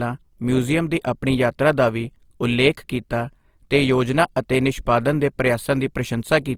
museum ਦੀ ਆਪਣੀ ਯਾਤਰਾ ਦਾ ਵੀ ਉਲੇਖ ਕੀਤਾ ਤੇ ਯੋਜਨਾ ਅਤੇ ਨਿਸ਼ਪਾਦਨ ਦੇ ਪ੍ਰਯਾਸਾਂ ਦੀ ਪ੍ਰਸ਼ੰਸਾ